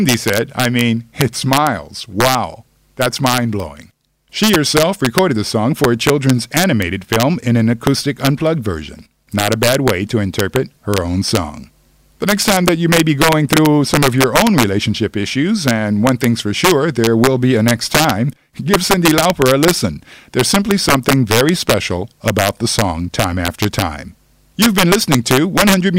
Cyndi said, I mean, it's Miles. Wow. That's mind blowing. She herself recorded the song for a children's animated film in an acoustic unplugged version. Not a bad way to interpret her own song. The next time that you may be going through some of your own relationship issues, and one thing's for sure, there will be a next time, give Cyndi Lauper a listen. There's simply something very special about the song Time After Time. You've been listening to 100